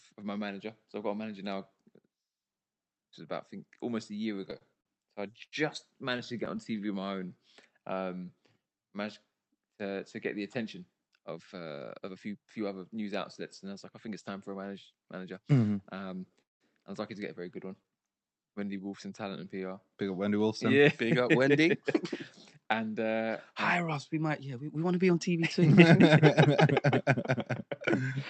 of my manager. So I've got a manager now, which is about I think almost a year ago. I just managed to get on TV on my own, um, managed to, to get the attention of uh, of a few few other news outlets, and I was like, I think it's time for a manage, manager. Mm-hmm. Um, I was lucky to get a very good one, Wendy Wolfson, talent and PR. Big up Wendy Wolfson. Yeah, big up Wendy. and uh, hi Ross, we might yeah, we, we want to be on TV too.